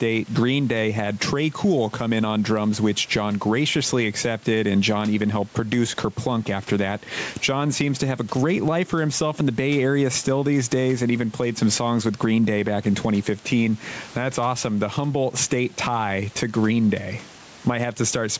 State, Green Day had Tré Cool come in on drums, which John graciously accepted, and John even helped produce Kerplunk after that. John seems to have a great life for himself in the Bay Area still these days, and even played some songs with Green Day back in 2015. That's awesome. The Humboldt State tie to Green Day. Might have to start